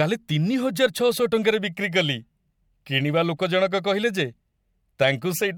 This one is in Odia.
କାଲି ତିନି ହଜାର ଛଅଶହ ଟଙ୍କାରେ ବିକ୍ରି କଲି ! କିଣିବା ଲୋକଜଣକ କହିଲେ ଯେ ତାଙ୍କୁ ସେଇଟା